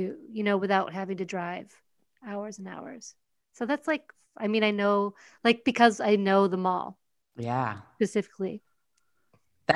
to, you know, without having to drive hours and hours. So that's like, I mean, I know, like, because I know the mall. Yeah. Specifically.